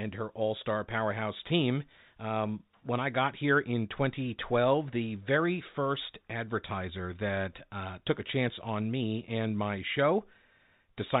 and her all star powerhouse team. Um, when I got here in 2012, the very first advertiser that uh, took a chance on me and my show to sign